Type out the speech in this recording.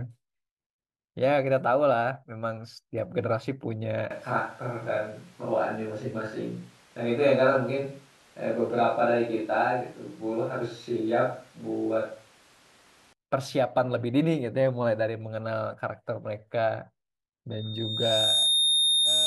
ya kita tahu lah memang setiap generasi punya karakter dan bawaannya masing-masing dan itu yang karena mungkin eh, beberapa dari kita gitu guru harus siap buat persiapan lebih dini gitu ya mulai dari mengenal karakter mereka dan juga eh,